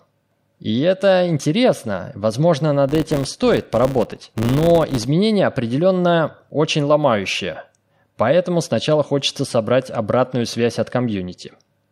И это интересно, возможно, над этим стоит поработать, но изменение определенно очень ломающее, Поэтому сначала хочется собрать обратную связь от комьюнити.